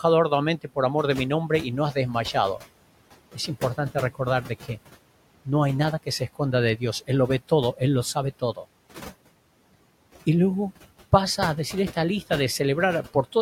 arduamente por amor de mi nombre y no has desmayado. Es importante recordar de que no hay nada que se esconda de Dios. Él lo ve todo, Él lo sabe todo. Y luego pasa a decir esta lista de celebrar por todas